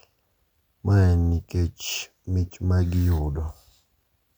Ma en nikech mich ma giyudo.